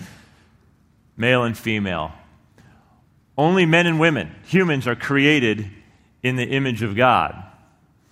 male and female. Only men and women, humans, are created in the image of God.